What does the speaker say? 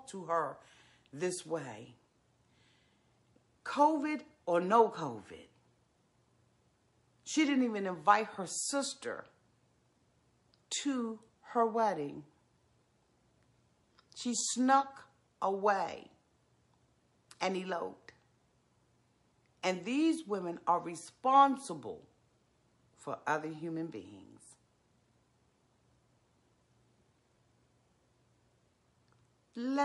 to her this way? COVID or no COVID? She didn't even invite her sister to her wedding. She snuck away and eloped. And these women are responsible for other human beings. Let